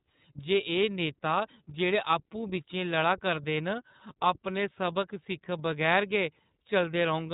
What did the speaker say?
ऐ जे एह् नेता जेह्ड़े आपूं-बिच्चें लड़ा करदे न, अपने सबक सिक्खे बगैर गै चलदे रौह्ङ‌न।